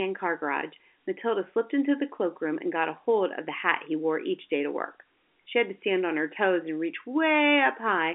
car garage, Matilda slipped into the cloakroom and got a hold of the hat he wore each day to work. She had to stand on her toes and reach way up high,